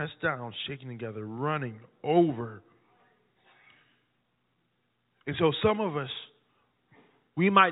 Pressed down, shaking together, running over. And so, some of us, we might